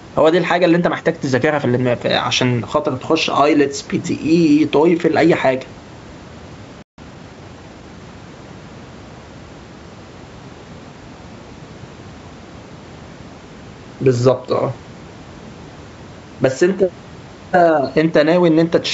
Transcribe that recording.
هو دي الحاجة اللي انت محتاج تذاكرها في الم... في- عشان خاطر تخش ايلتس بي تي اي تويفل اي حاجة بالظبط اه بس انت انت ناوي ان انت